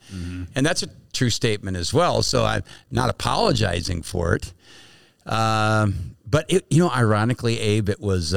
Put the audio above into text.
mm-hmm. and that's a true statement as well. So I'm not apologizing for it. Um, but it, you know, ironically, Abe, it was,